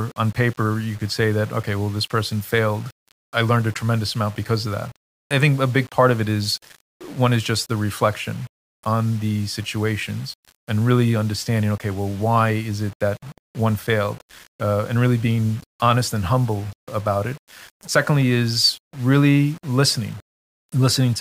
on paper you could say that, okay, well, this person failed, I learned a tremendous amount because of that. I think a big part of it is one is just the reflection on the situations and really understanding, okay, well, why is it that one failed? Uh, and really being honest and humble about it. Secondly, is really listening listening to